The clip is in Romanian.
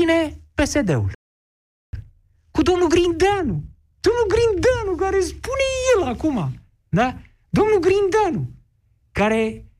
fine, PSD-ul. Cu domnul Grindeanu. Domnul Grindeanu, care spune el acum, da? Domnul Grindeanu, care